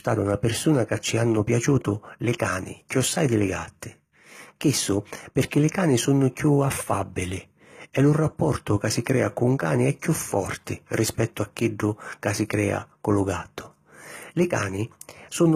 statu na pirsuna ca ci hannu piaciutu li cani chiossai di li gatti. Chissu pirchì li cani sunnu chiù affàbbili e lu rapportu ca si crea cu un cani è chiù forti rispettu a chiddu ca si crea cu lu gattu. Li cani sunnu